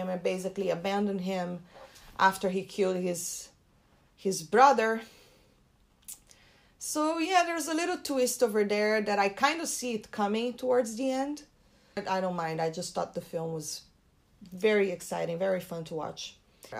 him and basically abandoned him after he killed his his brother so yeah, there's a little twist over there that I kind of see it coming towards the end. But I don't mind. I just thought the film was very exciting, very fun to watch.